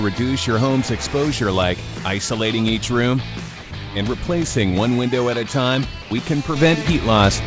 reduce your home's exposure like isolating each room and replacing one window at a time, we can prevent heat loss and